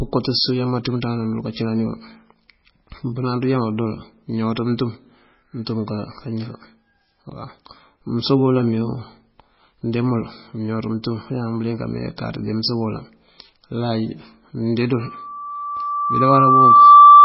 këkooţës uyámat umënţandana mun unduka cëlani yël. Mënpënan uyámat dul amëñawaţ muntum, muntum kañáal waw. Mënsobela mí wu mëndee mul amëñawaţ muntum, bañaan bëliyëng amee mënká dí mënsobela. Mënláaj mëndee dul bí bawará bunk